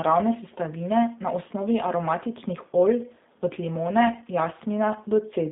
naravne sestavine na osnovi aromatičnih olj, od limone, jasmina do